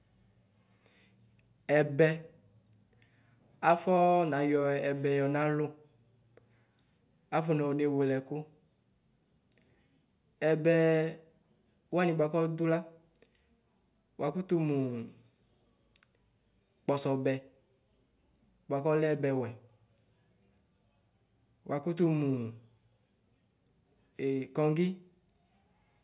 Ɛbɛ afɔ nayɔ ɛbɛ yɔnalo afɔnɔ ne wɛlɛ ɛkɔ ɛbɛ wanɩ bʋakɔdʋ la wakʋ mʋ kpɔsobɛ bʋakɔlɛ ɛbɛwɛ wakɔtʋ mɔ ɛkɔgɩ